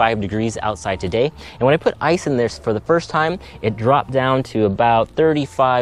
degrees outside today. And when I put ice in this for the first time, it dropped down to about 35